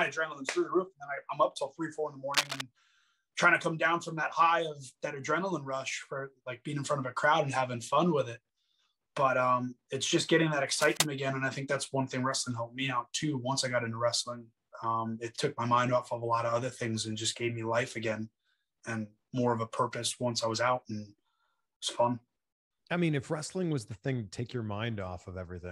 adrenaline's through the roof, and I, I'm up till three, four in the morning, and trying to come down from that high of that adrenaline rush for like being in front of a crowd and having fun with it but um, it's just getting that excitement again. And I think that's one thing wrestling helped me out too. Once I got into wrestling, um, it took my mind off of a lot of other things and just gave me life again and more of a purpose once I was out. And it's fun. I mean, if wrestling was the thing to take your mind off of everything,